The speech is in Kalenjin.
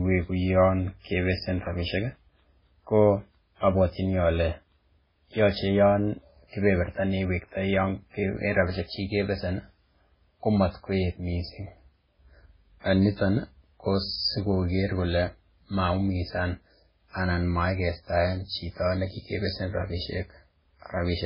kiwegu yon kebesen rabishek, ko abwotyini ole yoche yon kebeberta neiwektoi en rabisiek che kigebesen komatkoet mising. Niton ko sikoker kole maumisaan anan maiketaen chito ne kigebesen rabishek